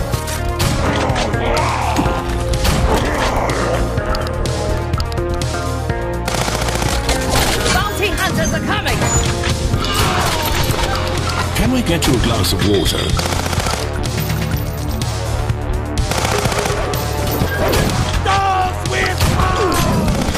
Can we get you a glass of water?